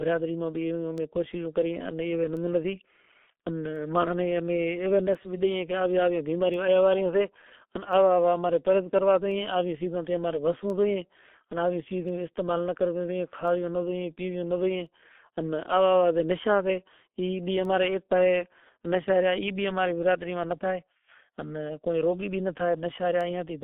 رازا ہتو راجدھانڑی نو مالک ہتو آز ایتلے قدر کہ تمیں ویچار کریو اے راجا ہریچند آ راجدھانیوں آ وڑی جگت نو وہنوار اوس مڑی زائسے پنڑ ست زاتو ریو تو کدھے ناں مڑے۔ تو سوئیم پرماتما نیں آوی راجا ہریچند نی رکھشا کرنڑی